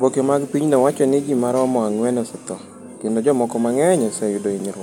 Oboke mag pinyno wacho ni ji maromo ang’wen osetho, kendo jomoko mang’eny oseyudo hinyruok.